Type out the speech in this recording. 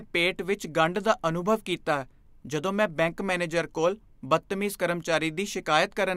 ਪੇਟ ਵਿੱਚ ਗੰਢ ਦਾ ਅਨੁਭਵ ਕੀਤਾ ਜਦੋਂ ਮੈਂ ਬੈਂਕ ਮੈਨੇਜਰ ਕੋਲ ਬਦਤਮੀਜ਼ ਕਰਮਚਾਰੀ ਦੀ ਸ਼ਿਕਾਇਤ ਕਰਨ